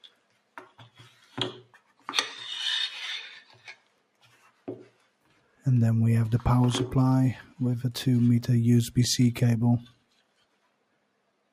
and then we have the power supply with a 2 meter USB-C cable